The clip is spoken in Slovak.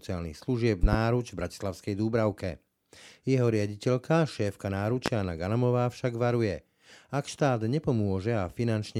sociálnych služieb Náruč v Bratislavskej Dúbravke. Jeho riaditeľka, šéfka Náruča Anna Ganamová však varuje. Ak štát nepomôže a finančne